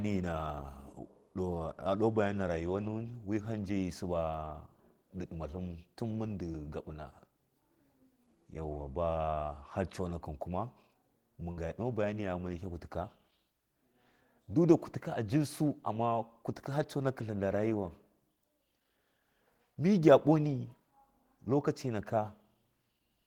bagina ɗo bayi na rayuwani wun wɨham jayi suba tun mundɨ gaɓina yauwa baa har coonakɨn kuma muga tya ɗima bagani agnaniƙya kutika da shike kutika jinsu amma har coonakɨ kutika da rayuwa mɨƙyaboni lokaci naka